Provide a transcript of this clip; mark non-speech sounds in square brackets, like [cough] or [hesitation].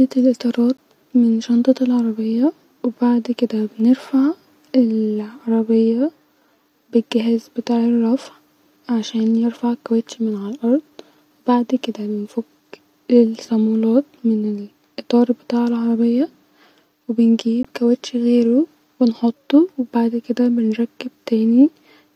الاطارات من شنطه العربييه وبعد كده بنرفع [hesitation] ال-العربيه بالجهاز بتاع الرفع-عشان يرفع الكاوتش من علي الارض-وبعد كده بنفك الصامولات من الاطار بتاع العربيه وبنجيب كاوتش غيرو وبنحطو-وبعد كده بنركب تاني